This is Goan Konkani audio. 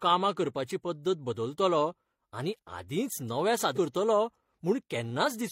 कामां करपाची पद्दत बदलतलो आनी आदींच नव्या करतलो म्हूण केन्नाच दिसूंक